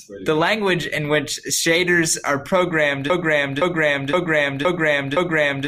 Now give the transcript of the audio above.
The language in which shaders are programmed